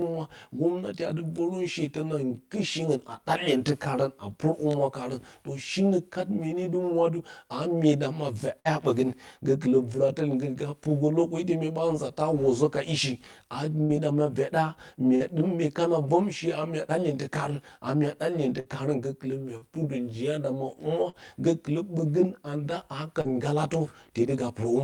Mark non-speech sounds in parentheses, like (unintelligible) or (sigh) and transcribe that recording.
gomnati a dɨ vorən she tonakɨt shiungu a ɗa yentəkarə a purə humwa karə to shinə kat mue ne dɨ mwa a mye dam a vaɗa ya ɓogə gokɨlə vratə pur gə (unintelligible) mye ba nza ta wozə ka ishi a myedan a vadaya mya dɨm mye kana vom she a mya ɗa iyentə karən a mya dan iyenta ka rə gokɨlə mya purdə njiya dam a humwa gokɨlə ɓogən ande a ka ngalatə tedɨ ga purəhumwa